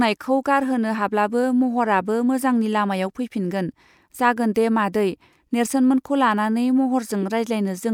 लोंनायखौ गारहोनो हाब्लानो महराबो मोजांनि लामायाव फैफिनगोन जागोनदे मादै नेर्सोन मोनखौ लानानै महरजों रायज्लायनो जों